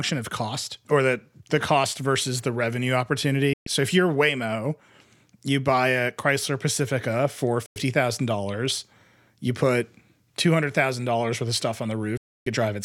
of cost or that the cost versus the revenue opportunity? So if you're Waymo, you buy a Chrysler Pacifica for $50,000, you put $200,000 worth of stuff on the roof it drive